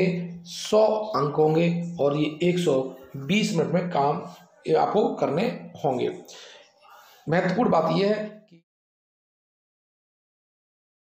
सौ अंक होंगे और ये एक सौ बीस मिनट में काम आपको करने होंगे महत्वपूर्ण बात यह है कि बावन हज़ार वैकेंसी की